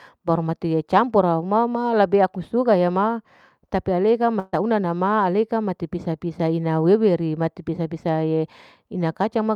baru mate campur mama lebe aku suka ma, tapi aleka mata una nama, aleka mati pisa-pisa ina weweri, mati pisa-pisa ina kacang